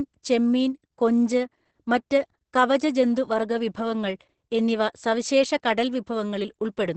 ചെമ്മീൻ, കൊഞ്ച്, മറ്റ് കവചജന്തുവര്‍ഗ്ഗവിഭവങ്ങൾ എന്നിവ സവിശേഷ കടൽവിഭവങ്ങളില്‍ ഉള്‍പ്പെടുന്നു.